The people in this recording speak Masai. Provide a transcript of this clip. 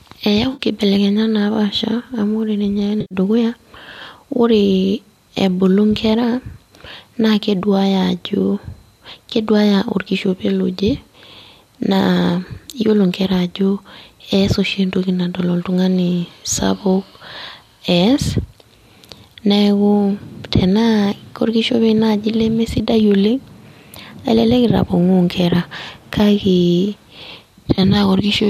Eyau nkibelekenyat napaasha amu ore ninye enedukuya, ore ebulu nkera, nakeduaya ajo, keduaya orkishopei loje, naa yiolo nkera ajo ees oshi entoki nadol oltung'ani sapuk ees, neeku tenaa korkishopei nai lemesidai oleng, elelek itapong'oo nkera. Kake tenaa korkishopei